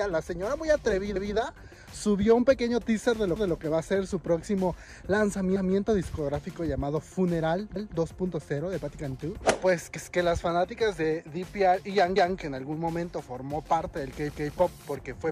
La señora muy atrevida subió un pequeño teaser de lo que va a ser su próximo lanzamiento discográfico llamado Funeral 2.0 de Vatican 2. Pues que las fanáticas de DPR Ian, que en algún momento formó parte del K-Pop porque fue